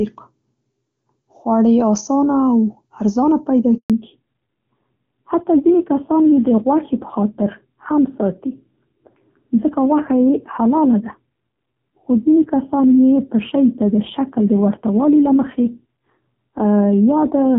تېر کا. خواړه یې اسانه او ارزانه پیدا کېږي. حتی ځینې کسان یې د غوښې په خاطر هم ساتي، ځکه غوښه یې حلاله ده، خو ځینې کسان یې پشۍ ته د شکل د ورته والي له مخې یا د